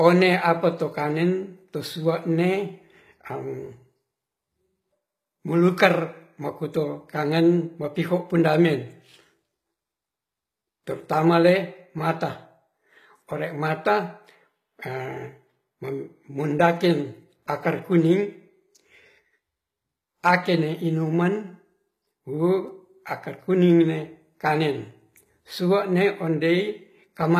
One apato kangen tu suan melekar makuto kangen mapiho pundangen teptamale mata, ore mata me mundaken akar kuning akene inuman wuu akar kuning ne ondei